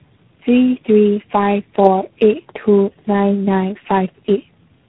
three three five four eight two nine nine five eight